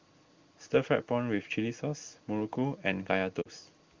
Stir Fried Pawn with Chili Sauce Muruku and Kaya Toast